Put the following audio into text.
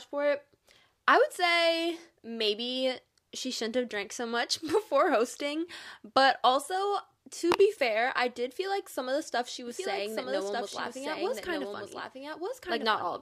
for it. I would say maybe she shouldn't have drank so much before hosting, but also to be fair, I did feel like some of the stuff she was saying that no one was laughing at was kind of funny. Like not all of